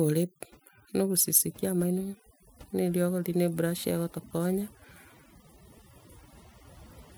okore- b, bono, ogosisikie amaino na eriogo riria na ebrush egotokonya,